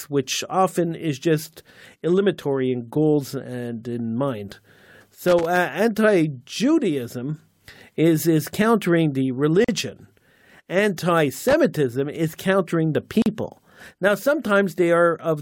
which often is just eliminatory in goals and in mind. So uh, anti Judaism is, is countering the religion, anti Semitism is countering the people. Now, sometimes they are of